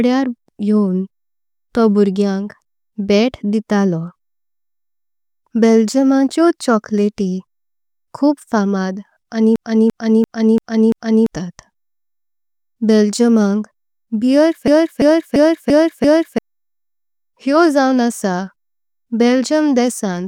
घोड्यार येवून। तो भुर्ग्यांक भेट दितलो बेल्जियमाच्या। चॉकलेटीं खुब फामाद आनी लागतात बेल्जियं लाख बियर हे जाऊं असा बेल्जियम। देशांत